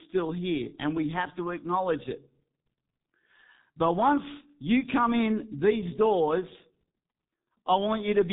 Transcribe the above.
still here, and we have to acknowledge it. But once you come in these doors, I want you to be